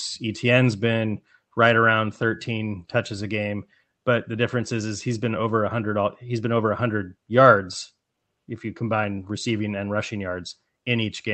Etienne's been right around 13 touches a game, but the difference is is he's been over 100. He's been over 100 yards if you combine receiving and rushing yards in each game.